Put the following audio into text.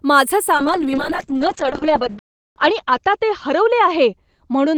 माझं सामान विमानात न चढवल्याबद्दल आणि आता ते हरवले आहे म्हणून